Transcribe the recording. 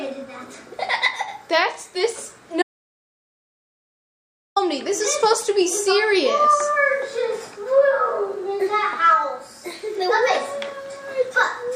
This is supposed to be serious.